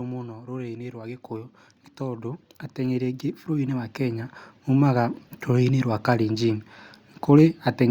mũno rũrĩrĩ-inĩ rwa Gĩkũyũ, nĩ tondũ ateng'eri aingĩ bũrũri-inĩ wa Kenya, maumaga rũrĩrĩ-inĩ rwa Kalenjin. Kũrĩ ateng'eri